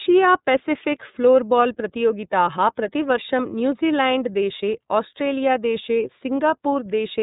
Asia Pacific floorball प्रतियोगिताः प्रतिवर्षं New Zealand देशे, आस्ट्रेलिया देशे, सिङ्गापुर देशे,